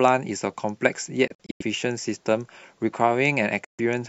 plant is a complex yet efficient system requiring an experienced